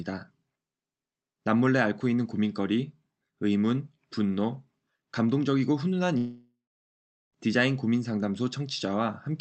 있습니다. 남몰래 앓고 있는 고민거리, 의문, 분노, 감동적이고 훈훈한 디자인 고민 상담소 청취자와 함께